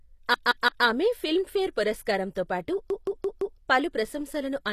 ఆమె ఫిల్మ్ఫేర్ పురస్కారంతో పాటు పలు ప్రశంసలను